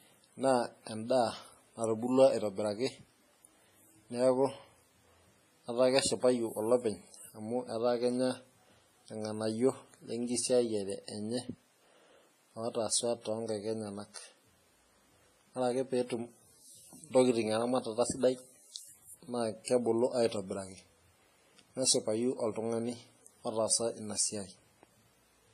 naa edaa natubulua aitobiraki, neeku etaa keshipayu olopeny. amu etaa kenya ilnganyio. lenkisayiare enye. otaasa toonkaik enyanak. ore ake pee etum intokitin eramatata sidai naa kebulu. aitobiraki, neshipayu oltungani otaasa ina siai